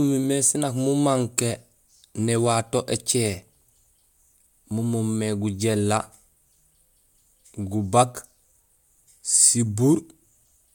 umiir mé sén nak mumanké néwato écé mo moomé gujéhéla, gubaak, sibuur.